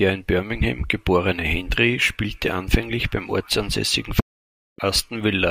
Der in Birmingham geborene Hendrie spielte anfänglich beim ortsansässigen Aston Villa.